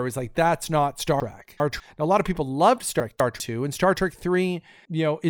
was like, that's not Star Trek. Now, a lot of people loved Star Trek 2 and Star Trek 3, you know,